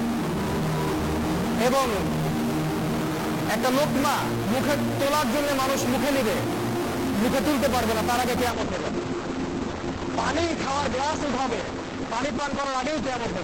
এবং একটা লোকমা মুখে তোলার জন্য মানুষ মুখে নিবে মুখে তুলতে পারবে না তার আগে কেয়ামত হয়ে যাবে পানি খাওয়ার গ্লাস উঠাবে পানি পান করার আগেই কেয়ামত হয়ে